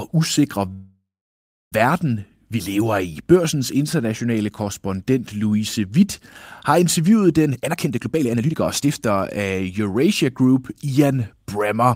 usikre verden, vi lever i. Børsens internationale korrespondent Louise Witt har interviewet den anerkendte globale analytiker og stifter af Eurasia Group, Ian Bremmer.